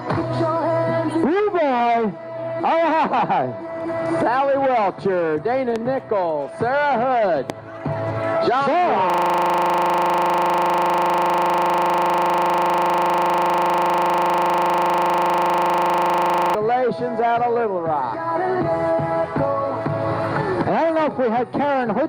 it. Woo, boy. All right. Sally Welcher, Dana Nichols, Sarah Hood, John Sarah. Congratulations out of Little Rock. And I don't know if we had Karen Hood